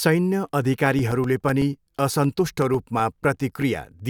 सैन्य अधिकारीहरूले पनि असन्तुष्ट रूपमा प्रतिक्रिया